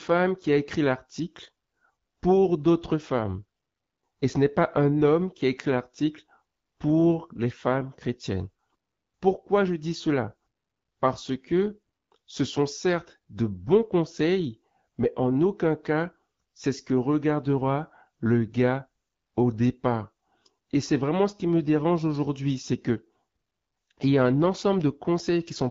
femme qui a écrit l'article pour d'autres femmes. Et ce n'est pas un homme qui a écrit l'article pour les femmes chrétiennes. Pourquoi je dis cela Parce que ce sont certes de bons conseils, mais en aucun cas c'est ce que regardera le gars au départ. Et c'est vraiment ce qui me dérange aujourd'hui, c'est que il y a un ensemble de conseils qui sont